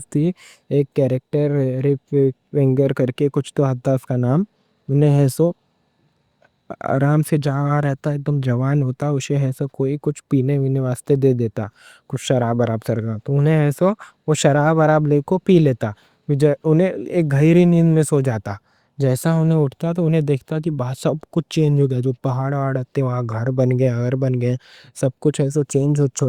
ہوتی، ایک کریکٹر ریپ وینگر کرکے کچھ تو ہوتا. اس کا نام انہیں ایسے آرام سے جا رہتا، جوان ہوتا. اسے ایسے کوئی کچھ پینے وینے واسطے دے دیتا، کچھ شراب عراب سرکا تو. انہیں ایسے وہ شراب عراب لے کو پی لیتا، انہیں ایک گہری نیند میں سو جاتا. جیسا انہیں اٹھتا تو انہیں دیکھتا تو سب کچھ چینج ہو گیا. جو پہاڑ آڑتے وہاں گھر بن گیا.